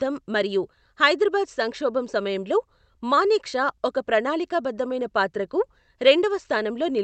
మరియు హైదరాబాద్ సంక్షోభం సమయంలో మానేక్షా ఒక ప్రణాళికాబద్ధమైన పాత్రకు రెండవ స్థానంలో